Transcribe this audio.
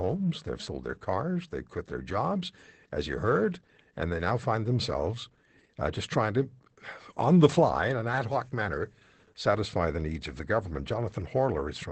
homes, they've sold their cars, they've quit their jobs, as you heard, and they now find themselves uh, just trying to, on the fly, in an ad hoc manner, satisfy the needs of the government. Jonathan Horler is from